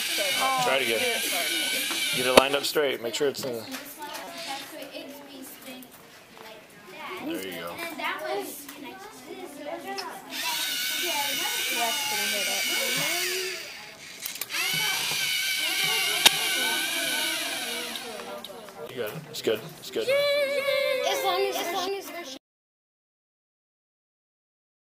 Try it again. Get it lined up straight. Make sure it's in. hit it. You got it. That's good. Yay! As long as there's